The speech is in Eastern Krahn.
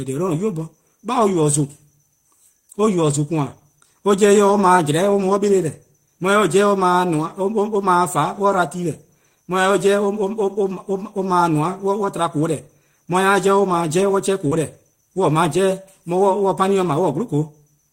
:dhe, :dhe. 'Babor yubo zon, or yubo zon :koan:, eh 'jeh eh :se or 'ble :jlehn or mu or 'beleh deh+ :deh, eh mor eh :se or 'jeh or 'ble :dhoeh' or dba tu+ :seh, eh :se mor or 'jeh or or 'ble noa' or tba globa: :deh, 'de mor eh :se or-a' 'jeh or 'ble :faa or 'chehn :koo: deh, or-a 'ble 'jehn, or mor or se pani 'ble or-a' 'glo :kolo:,